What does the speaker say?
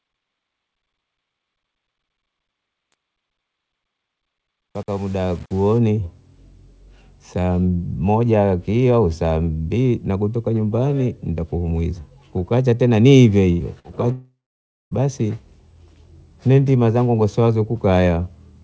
kuzunguka sehemu za kuhumuiza muiza basi mpaka muda wa kuone saa moja kia au saa mbili nakutoka nyumbani ntakumuiza kukacha tena ni hivyo hivyo kukacha basi me ndima zangu kusongwazo kukaya